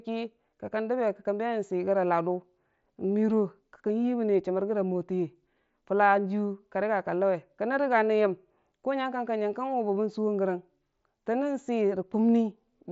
jireki, kəkkən jire, kəkkən be n'sɨrəge a ladu n'miro kəkkən yimənne chəmmər gəre a mwote fulla jiya ka kare ka lauwe kənnən nən yəm ku nyəng kang kəng wubəbbən suwong rəgən ku nən sɨ rə kʊmi